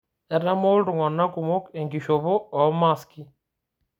Etaamo ltung'ana kumok enkishopo oo maaski